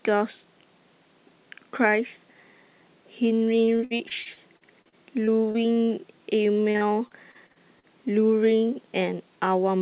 Heinrich Ludwing Emil Luering and Awang